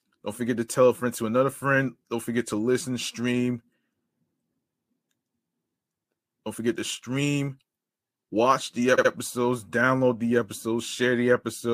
don't forget to tell a friend to another friend. Don't forget to listen, stream. Don't forget to stream, watch the episodes, download the episodes, share the episodes,